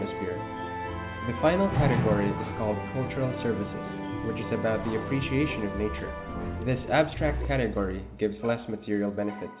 atmosphere. The final category is called cultural services, which is about the appreciation of nature. This abstract category gives less material benefits.